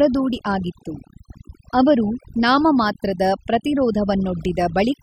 ಹೊರದೂಡಿ ಆಗಿತ್ತು, ಅವರು ನಾಮಮಾತ್ರದ ಪ್ರತಿರೋಧವನ್ನೊಡ್ಡಿದ ಬಳಿಕ